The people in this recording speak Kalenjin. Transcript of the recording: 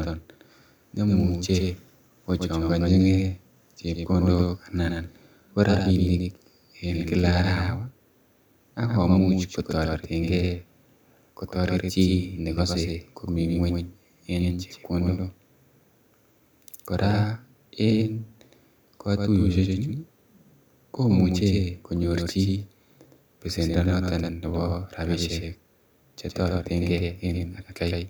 asikochangachike noton rabinik en Kila arawa akomuch kotareten ge kotaret chi negase komi ng'uany en chebkondok, kora en katuyosiek chu komuche konyor chi besenda noton neboo , rabisiek chetareten ke en atkai